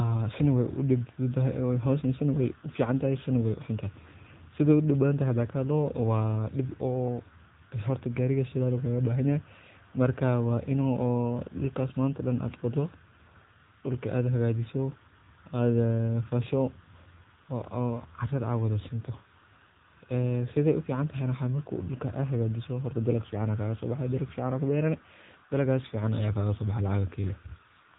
si ay u dhigantahay wey u fududahay, hawshan si na wey u fiicantahay, si na wey u xuntahay sida ay u dhib badan tahay. Hadaan ka hadlo, horta gaariga shidaal ayuu kaga baahan yahay. Waa inaad dhulka maanta dhan aad qoddo, dhulka aad hagaajiso, aad fasho oo aad ciidda wada siinto. Sidee u fiicantahayna maxaa weeye? Marka dhulka aad hagaajiso, dalag fiican ayaa kaga soo baxayaa, dalag fiican ayaa ku beermaya, dalaggaas ayaana kaga soo baxaya lacag aad ka heli.